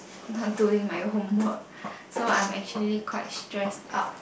not doing my homework so I actually quite stress up